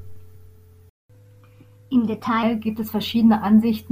Im Detail gibt es verschiedene Ansichten